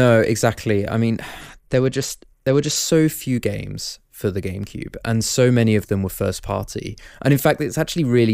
No, exactly. I mean, there were just there were just so few games for the GameCube, and so many of them were first party. And in fact, it's actually really